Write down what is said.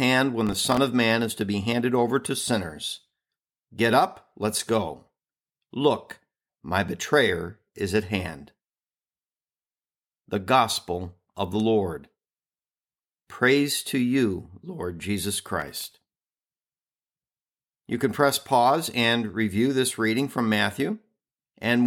hand when the Son of Man is to be handed over to sinners. Get up, let's go. Look, my betrayer is at hand. The Gospel of the Lord. Praise to you, Lord Jesus Christ. You can press pause and review this reading from Matthew, and